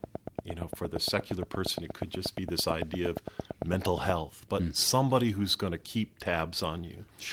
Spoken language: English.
you know, for the secular person, it could just be this idea of mental health, but mm. somebody who's going to keep tabs on you.